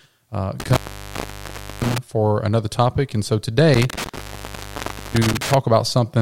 uh, for another topic. And so today, talk about something